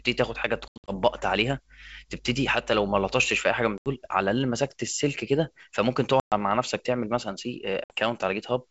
تاخد حاجه تكون طبقت عليها تبتدي حتى لو ما لطشتش في اي حاجه من دول على الاقل مسكت السلك كده فممكن تقعد مع نفسك تعمل مثلا سي اكونت على جيت هاب